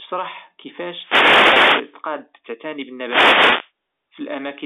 اشرح كيفاش تقاد تعتني بالنباتات فالاماكن